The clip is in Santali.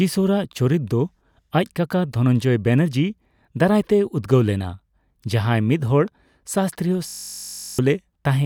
ᱠᱤᱥᱚᱨᱟᱜ ᱪᱚᱨᱤᱛ ᱫᱚ ᱟᱪ ᱠᱟᱠᱟ ᱫᱷᱚᱱᱚᱱᱡᱚᱭ ᱵᱮᱱᱟᱨᱡᱤ ᱫᱟᱨᱟᱭᱛᱮᱭ ᱩᱫᱜᱟᱹᱣ ᱞᱮᱱᱟ, ᱡᱟᱦᱟᱸᱭ ᱢᱤᱫᱦᱚᱲ ᱥᱟᱥᱛᱨᱤᱭᱚ ᱮ ᱛᱟᱦᱮᱸ